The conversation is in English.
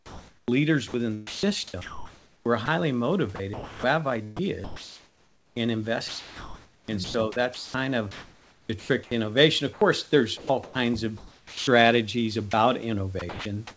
leaders within the system who are highly motivated, who have ideas and invest in them. And mm-hmm. so that's kind of the trick to innovation. Of course, there's all kinds of strategies about innovation